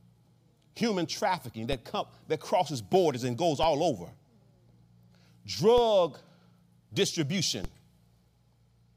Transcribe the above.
human trafficking that, come that crosses borders and goes all over, drug distribution.